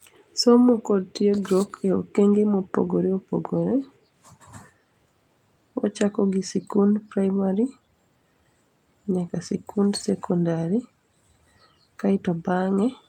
Somo kod tiegruok e okenge mopogore opogore. Wachako gi sikund primary, nyaka sikund secondary kaito bang'e